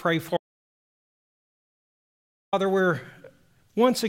pray for Father, we're once